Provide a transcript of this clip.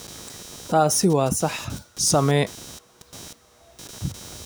Taasi waa sax, samee.